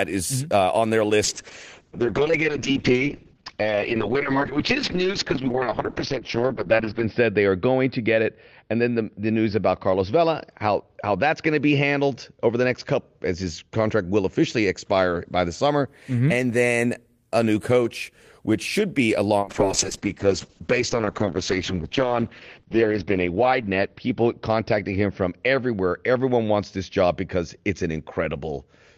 is, mm-hmm. uh, on their list. They're going to get a DP. Uh, in the winter market, which is news because we weren't 100% sure, but that has been said they are going to get it. And then the, the news about Carlos Vela, how, how that's going to be handled over the next cup, as his contract will officially expire by the summer. Mm-hmm. And then a new coach which should be a long process because, based on our conversation with John, there has been a wide net, people contacting him from everywhere. Everyone wants this job because it's an incredible